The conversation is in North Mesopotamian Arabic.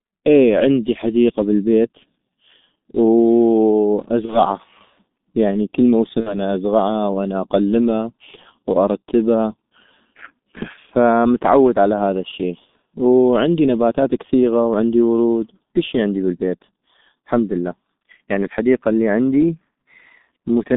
اي عندي حديقة بالبيت ، وازغعا - يعني كل موسم أنا ازغعا وأنا اقلما وارتبا ، فمتعود على هذا الشي - وعندي نباتات كثيغة وعندي ورود كشي عندي بالبيت الحمد لله - يعني الحديقة الي عندي